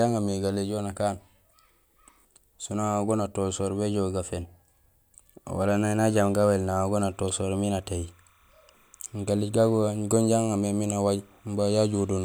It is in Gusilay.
aŋa mé galéjol nakaan soon aŋa go natosoor béjoow gaféén wala néni ajaam gawél naŋa go natosoor miin atéy; galéj gagu go inja aŋa mé miin awaaj imbi uju ajoow do